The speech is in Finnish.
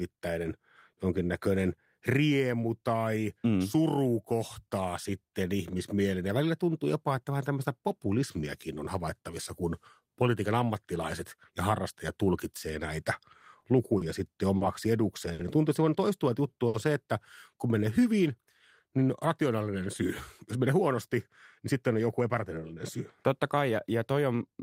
päivittäinen jonkinnäköinen riemu tai mm. suru kohtaa sitten ihmismielen. Ja välillä tuntuu jopa, että vähän tämmöistä populismiakin on havaittavissa, kun politiikan ammattilaiset ja harrastajat tulkitsee näitä lukuja sitten omaksi edukseen. Ja niin tuntuu, että se on toistuva juttu on se, että kun menee hyvin, niin rationaalinen syy. Jos menee huonosti, niin sitten on joku epärationaalinen syy. Totta kai, ja, ja toi on